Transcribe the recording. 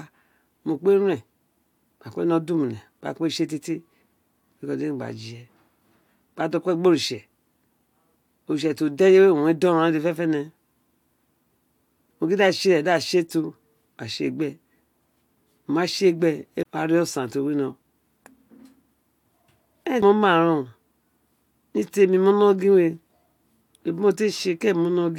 mo kpe ren mó kpe no duḿen gba kpe tietie br dr emi gba jê gba dr okpe gbi õritse oritse dr ọ dí éyé wé ọwin we da óròn we fenefene tr ô gin de tse ren da tsi gbe wọ ma tse gbe ee wó wa ri osan tr owino eren ḿo ma rêên ọ wino érèn tr mò ma réén ó ni te mó no gin wé éwe i mó téno nọ̀